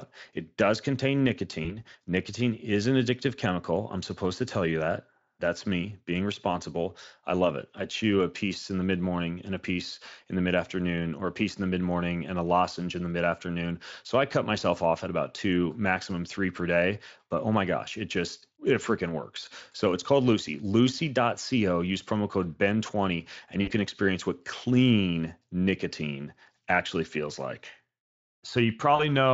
It does contain nicotine. Nicotine is an addictive chemical. I'm supposed to tell you that. That's me being responsible. I love it. I chew a piece in the mid morning and a piece in the mid afternoon, or a piece in the mid morning and a lozenge in the mid afternoon. So I cut myself off at about two, maximum three per day. But oh my gosh, it just, it freaking works. So it's called Lucy, lucy.co. Use promo code BEN20 and can experience what clean nicotine actually feels like. So you probably